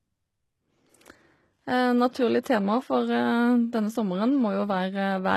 Naturlig tema for denne sommeren må jo være